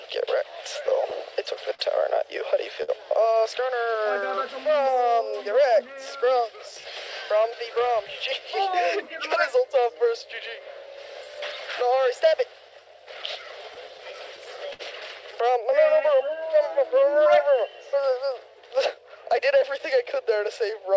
Get wrecked, though. It took the tower, not you. How do you feel? Oh, uh, Skarner! Brom! Get wrecked! Scrums! Brom the Brom! GG! Got his ult off first, GG! Sorry, step it. I did everything I could there to save